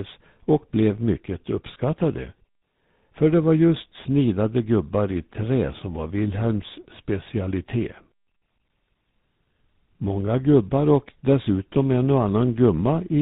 och blev mycket uppskattade. För det var just snidade gubbar i trä som var Wilhelms specialitet. Många gubbar och dessutom en och annan gumma